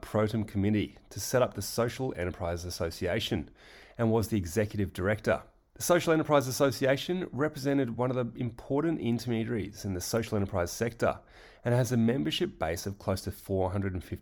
pro tem committee to set up the Social Enterprise Association and was the executive director. The Social Enterprise Association represented one of the important intermediaries in the social enterprise sector and has a membership base of close to 450